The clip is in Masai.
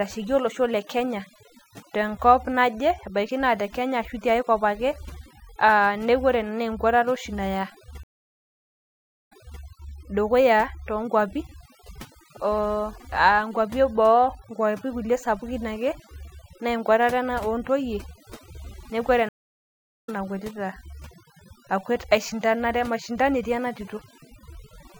aitasheki olosho le kenya tenkop naje, ebaiki naa te kenya ashu tiae kop ake, neeku ore ena naa enkwatata oshia naya dukuya too nkuapi, oo aa nkwapi eboo, aa nkwapi sapukin ake, naa enkwatata ena oontoyie, neeku ore nakwetita, mashindano etiii ena tito.